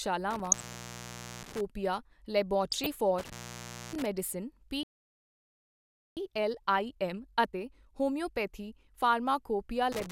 ਪ੍ਰਯੋਗਸ਼ਾਲਾਵਾਂ pharmacopoeia laboratory for medicine P L I M ਅਤੇ homoeopathy pharmacopoeia